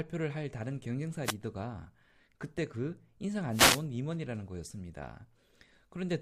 발표를 할 다른 경쟁사 리더가 그때 그 인상 안 좋은 임원이라는 거였습니다. 그런데